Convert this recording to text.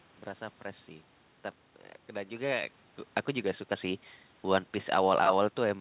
berasa fresh sih. Tapi dan juga aku juga suka sih One Piece awal-awal tuh